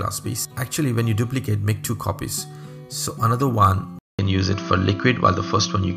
glass piece. Actually, when you duplicate, make two copies. So another one, you can use it for liquid, while the first one you